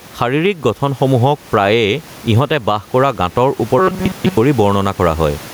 শাৰীৰিক গঠনসমূহক প্ৰায়ে ইহঁতে বাস কৰা গহ্বৰৰ ওপৰত ভিত্তি কৰি বৰ্ণনা কৰা হয়।